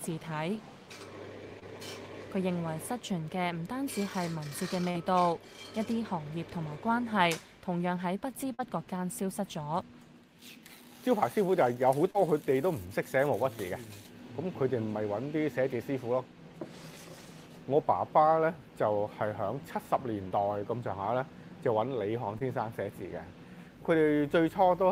字體。佢認為失傳嘅唔單止係文字嘅味道，一啲行業同埋關係同樣喺不知不覺間消失咗。招牌師傅就係有好多佢哋都唔識寫毛筆字嘅，咁佢哋咪揾啲寫字師傅咯。我爸爸咧就係響七十年代咁上下咧，就揾李漢先生寫字嘅。佢哋最初都